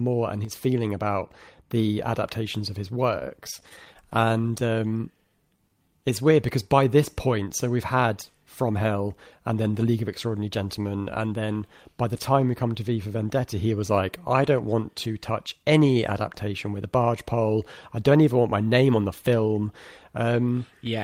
Moore and his feeling about the adaptations of his works, and um, it's weird because by this point, so we've had from Hell, and then The League of Extraordinary Gentlemen. And then by the time we come to V for Vendetta, he was like, I don't want to touch any adaptation with a barge pole. I don't even want my name on the film. Um, yeah.